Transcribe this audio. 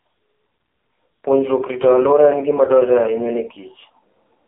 Puonjruok rito alwora en gima dwarore ahinya ne Kich.